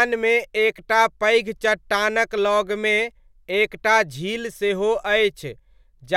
एक टा पैघ चट्टानक लगमे एक टा झील सेहो अछि